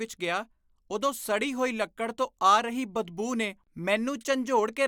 ਵਿੱਚ ਗਿਆ ਉਦੋਂ ਸੜੀ ਹੋਈ ਲੱਕੜ ਤੋਂ ਆ ਰਹੀ ਬਦਬੂ ਨੇ ਮੈਨੂੰ ਝੰਜੋਡ ਕੇ